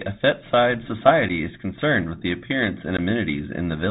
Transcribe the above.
Affetside Society is concerned with the appearance and amenities in the